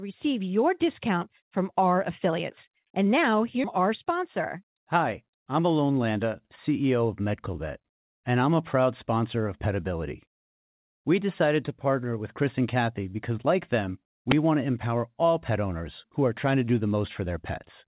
receive your discount from our affiliates. And now here's our sponsor. Hi, I'm Malone Landa, CEO of Medcovet, and I'm a proud sponsor of Petability. We decided to partner with Chris and Kathy because, like them, we want to empower all pet owners who are trying to do the most for their pets.